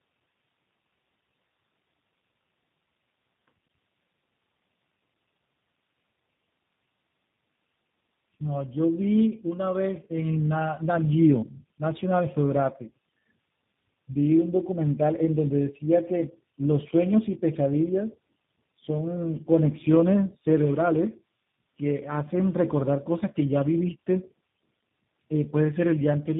No, yo vi una vez en Na- Nat Geo, National Geographic, vi un documental en donde decía que los sueños y pesadillas Son conexiones cerebrales que hacen recordar cosas que ya viviste, eh, puede ser el día anterior,